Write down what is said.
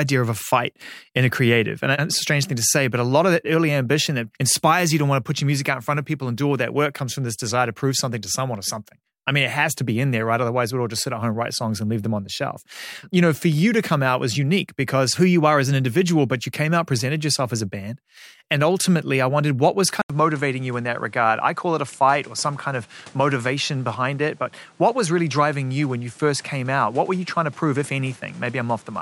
idea of a fight in a creative. And it's a strange thing to say, but a lot of that early ambition that inspires you to want to put your music out in front of people and do all that work comes from this desire to prove something to someone or something. I mean, it has to be in there, right? Otherwise, we'd all just sit at home, write songs, and leave them on the shelf. You know, for you to come out was unique because who you are as an individual, but you came out, presented yourself as a band. And ultimately, I wondered what was kind of motivating you in that regard. I call it a fight or some kind of motivation behind it, but what was really driving you when you first came out? What were you trying to prove, if anything? Maybe I'm off the mark.